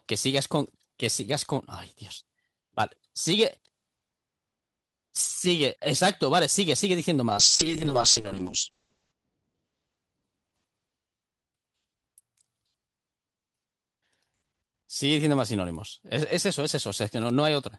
que sigas con, que sigas con. Ay, Dios. Vale, sigue, sigue, exacto, vale, sigue, sigue diciendo más, sigue diciendo más sinónimos. Sigue diciendo más sinónimos. Es, es eso, es eso. o sea, es que no, no hay otra.